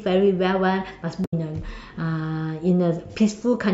very well [one] must in a uh in a peaceful